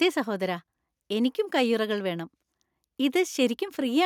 സഹോദരാ, എനിക്കും കയ്യുറകൾ വേണം. ഇത് ശരിക്കും ഫ്രീ